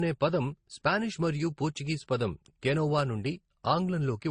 అనే పదం స్పానిష్ మరియు పోర్చుగీస్ పదం 'కెనోవా' నుండి ఆంగ్లంలోకి